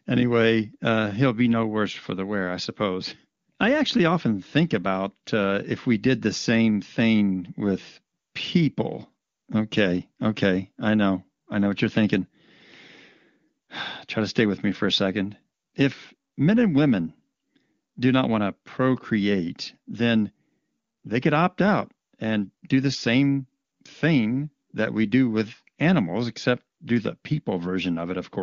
anyway, uh, he'll be no worse for the wear, I suppose. I actually often think about uh, if we did the same thing with people. Okay, okay, I know. I know what you're thinking. Try to stay with me for a second. If men and women do not want to procreate, then they could opt out and do the same thing that we do with animals, except do the people version of it, of